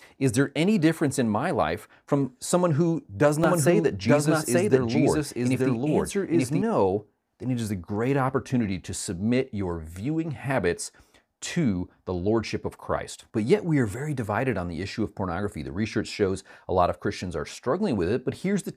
is there any difference in my life from someone who does not say that Jesus is their Lord? And if the answer is no, then it is a great opportunity to submit your viewing habits to the lordship of Christ. But yet we are very divided on the issue of pornography. The research shows a lot of Christians are struggling with it, but here's the